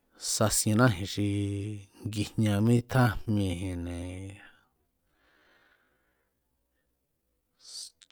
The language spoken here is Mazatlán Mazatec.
sasiennáji̱n xi ngijña mítjájmieji̱nne̱,